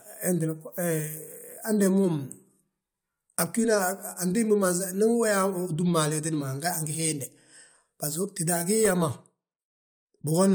hande moom, antimbi ndi wo yaa utúmma aliiti wiinde angí hiinde. Basgo títa a wii yaama, bigolla,